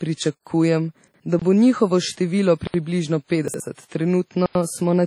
Pričakujem, da bo njihovo število približno petdeset, trenutno smo na